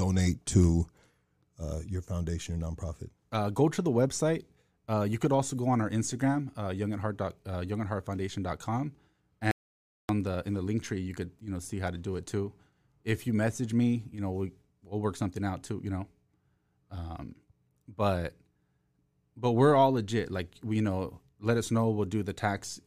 donate to uh, your foundation, your nonprofit? Uh, go to the website. Uh, you could also go on our Instagram, uh, young at heart, uh, foundation.com. on the, in the Linktree, you could, you know, see how to do it too. If you message me, you know, we, we'll work something out too, you know? Um, but but we're all legit. Like we you know, let us know. We'll do the tax